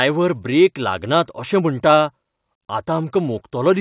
Driver brake लागनात अशें म्हणटा. आतां आमकां मोखतलो